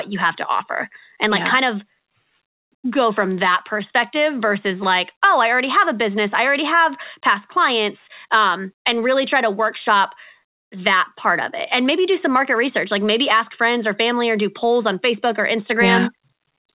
you have to offer? And like yeah. kind of go from that perspective versus like, oh, I already have a business, I already have past clients, um, and really try to workshop that part of it. And maybe do some market research, like maybe ask friends or family or do polls on Facebook or Instagram.